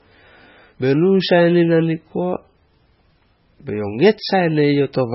be nu sai nin na niko, be youh nget sai nai youh to